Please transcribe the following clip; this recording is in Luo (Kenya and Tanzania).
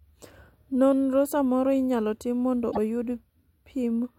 nonro samoro inyalo tim mondo oyud pim